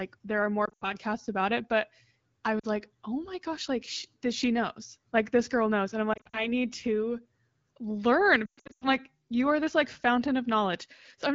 like there are more podcasts about it but I was like, oh my gosh, like sh- this, she knows, like this girl knows, and I'm like, I need to learn because I'm like, you are this like fountain of knowledge. So I'm